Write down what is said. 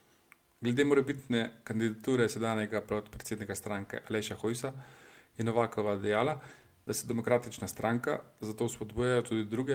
Glede morebitne kandidature sedanjega podpredsednika stranke Aleša Hojsa je Novakova dejala, da so demokratična stranka, zato vzpodbujajo tudi druge,